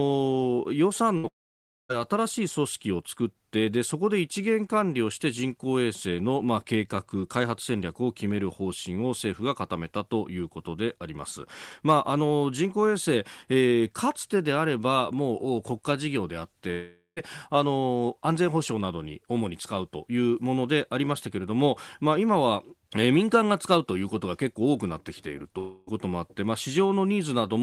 ー、予算のや新しい組織を作っ、で、そこで一元管理をして人工衛星の、まあ、計画、開発戦略を決める方針を政府が固めたということであります。まあ、あの、人工衛星、えー、かつてであれば、もう国家事業であって、あの、安全保障などに主に使うというものでありましたけれども、まあ、今は、えー、民間が使うということが結構多くなってきているとこともあって、まあ、市場のニーズなど